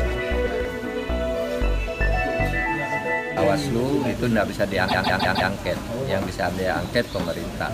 Bawaslu itu tidak bisa diangket, yang bisa diangket pemerintah.